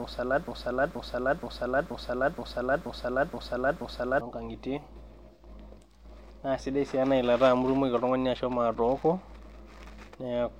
tonkang'itie naa sidai sii ena ilata amu itumoki oltung'ani ashomo atooko neaku